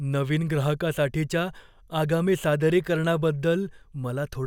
नवीन ग्राहकासाठीच्या आगामी सादरीकरणाबद्दल मला थोडं